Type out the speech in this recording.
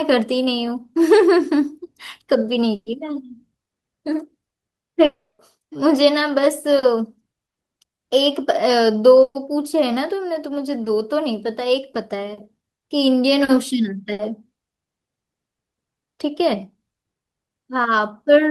करती ही नहीं हूँ कभी नहीं की मैंने मुझे ना बस अ, एक प- अ, दो पूछे है ना तुमने तो मुझे दो तो नहीं पता एक पता है कि इंडियन ओशन आता है ठीक है हाँ पर